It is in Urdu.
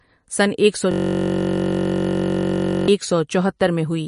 سنہ ایک سو ایک سو چوتہر میں ہوئی۔